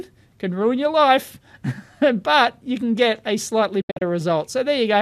can ruin your life, but you can get a slightly better result. So there you go.